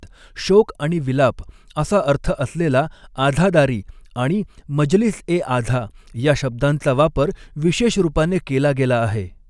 शोक आणि विलाप असा अर्थ असलेला 'आझादारी' आणि 'मजलिस ए आझा' या शब्दांचा वापर विशेषरूपाने केला गेला आहे.